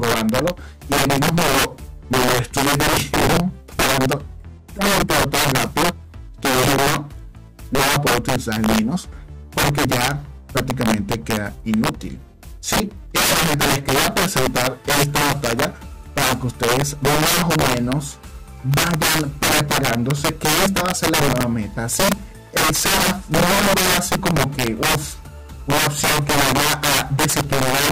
probándolo. Y el Minos me lo, me lo destruyo yo mismo, probando tan pero tan rápido que dije no, no va a poder utilizar el Minos porque ya prácticamente queda inútil. ¿Sí? Y bueno, gente, les quería presentar esta batalla para que ustedes más o menos vayan preparándose, que esta va a ser la nueva meta. sí el Seraph no lo veo así como que, uff, una opción que vaya a desequilibrar